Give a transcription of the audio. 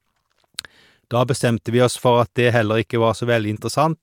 Da bestemte vi oss for at det heller ikke var så veldig interessant.